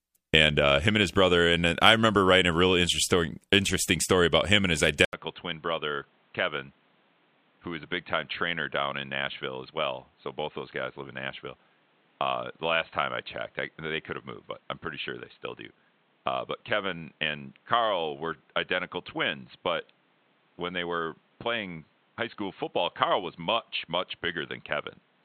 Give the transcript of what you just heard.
and uh, him and his brother. And then I remember writing a really interesting interesting story about him and his identical twin brother Kevin, who is a big time trainer down in Nashville as well. So both those guys live in Nashville. Uh, the last time I checked, I, they could have moved, but I'm pretty sure they still do. Uh, but Kevin and Karl were identical twins, but when they were playing high school football, Karl was much, much bigger than Kevin.